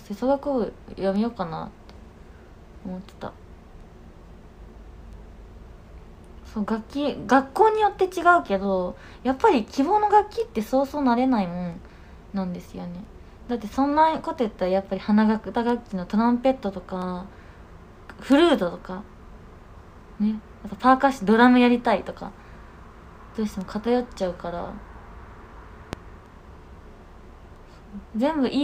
吹奏楽部やめようかなって思ってたそう楽器学校によって違うけどやっぱり希望の楽器ってそうそうなれないもんなんですよねだってそんなこと言ったらやっぱり花形楽器のトランペットとかフルートとかねあとパーカッショドラムやりたいとかどうしても偏っちゃうから全部い